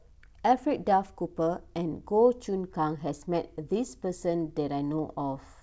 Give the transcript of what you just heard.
Alfred Duff Cooper and Goh Choon Kang has met this person that I know of